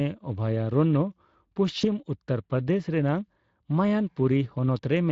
ᱚᱵᱷᱚᱭᱟᱨᱚᱱᱱᱚ ᱯᱩᱪᱷᱤᱢ ᱩᱛᱛᱚᱨ ᱯᱨᱚᱫᱮᱥ ᱨᱮᱱᱟᱜ ᱢᱚᱭᱚᱱᱯᱩᱨᱤ ᱦᱚᱱᱚᱛ ᱨᱮ